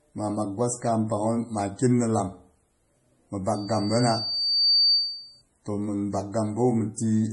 ma mak gwaskam panghu ma keen ni lam, mhi bak gambina, to min bak gambiwu mi tiyi